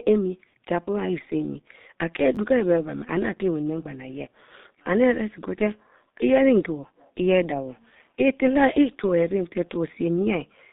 emi japu ai so emi a ke dukoar be bra me ani ke weni memgba na ye ani eresi wa omna tekear yeri be bo i awome ari awome ra emi inye emi japu aiso emi a ke dukoar be brame ani keweni memgbe na ye ani eresi gote iyeri ngebe iyeri dabo etela ituo erem te tuo sii miear